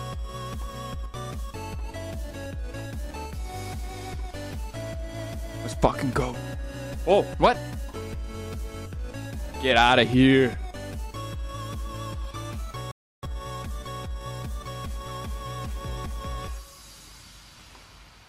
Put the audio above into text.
Let's fucking go. Oh, what? Get out of here.